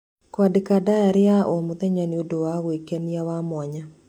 Kũandĩka ndayarĩ ya o mũthenya nĩ ũndũ wa gwĩkenia wa mwanya.